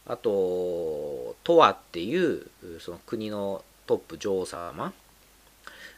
あと、トワっていうその国のトップ女王様